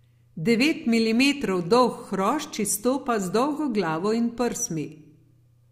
Devet milimetrov dolg hrošč izstopa z dolgo glavo in prsmi.